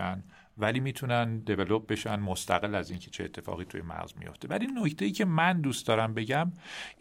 میشن ولی میتونن دیولوب بشن مستقل از اینکه چه اتفاقی توی مغز میفته ولی نکته ای که من دوست دارم بگم